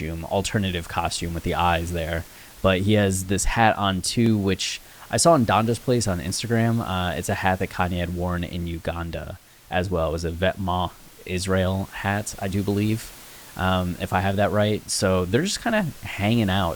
alternative costume with the eyes there. But he has this hat on too, which I saw in Donda's place on Instagram. Uh, it's a hat that Kanye had worn in Uganda as well. It was a Vetma Israel hat, I do believe, um, if I have that right. So they're just kind of hanging out.